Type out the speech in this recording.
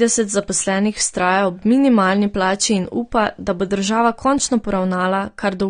trideset zaposlenih vztraja ob minimalni plači in upa, da bo država končno poravnala, kar